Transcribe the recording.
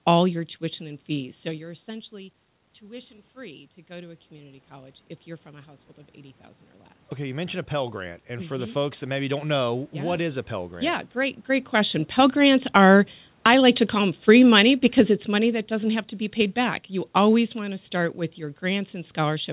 all your tuition and fees. So you're essentially tuition free to go to a community college if you're from a household of 80,000 or less. Okay, you mentioned a Pell Grant. And mm-hmm. for the mm-hmm. folks that maybe don't know, yeah. what is a Pell Grant? Yeah, great great question. Pell Grants are I like to call them free money because it's money that doesn't have to be paid back. You always want to start with your grants and scholarships